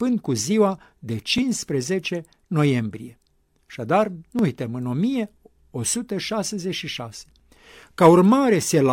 cu ziua de 15 noiembrie. Așadar, nu uităm, în 1166. Ca urmare se